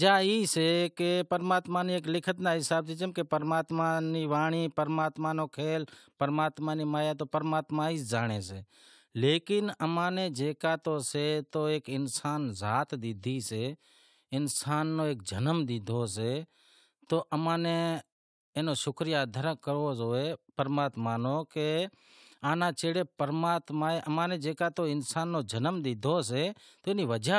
ای سے کہ پرماتما رے لکھت رے حساب سیں چم کہ پرماتما نیں وانڑی، پرماتما رو کھیل، پرماتما ری مایا تو پرماتما زانڑے سے لیکن اماں نے زیکا بھی سے ایک انسان ذات دی سے، انسان رو ایک جنم دیتو سے تو اینا شکریا ادا کرنڑ کھپے پرماتما نو کہ اینے اماں نیں انسان رو جنم ڈینو سے اینی وجہ